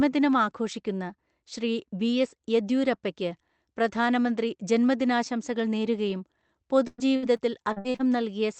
ജന്മദിനം അഘോഷിക്കുന്ന Shri B S യെദ്യൂരപ്പയ്ക്ക് പ്രധാനമന്ത്രി ജന്മദിനാശംസകള്‍ നേരുകയും പൊതുജീവിതത്തില്‍ അദ്ദേഹം നല്കിയ